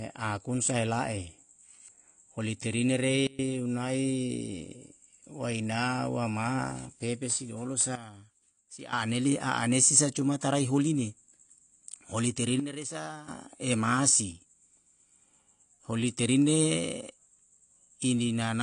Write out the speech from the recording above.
holiterine rei waina, wama tepesiolosa anesi suma tai horine resa emasi holiterine